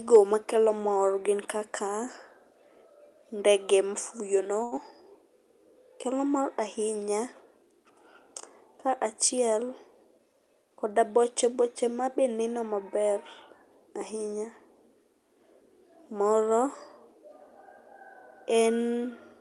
Gigo makelo mor gin kaka ndege mafuyo no kelo mor ahinya kachiel koda boche boche mabe neno maber ahinya. Moro en